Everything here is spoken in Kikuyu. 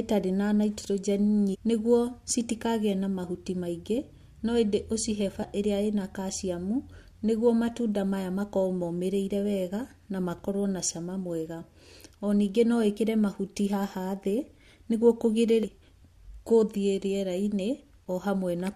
ĩtarĩ na nitrogen nyingĩ nĩguo citikagĩe na mahuti maingĩ, no ĩndĩ ũcihe ĩrĩa ĩna calcium nĩguo matunda maya makorwo momĩrĩire wega na makorwo na cama mwega. O ningĩ no wĩkĩre mahuti haha thĩ nĩguo kũgirĩrĩria kũthiĩ rĩera-inĩ o hamwe na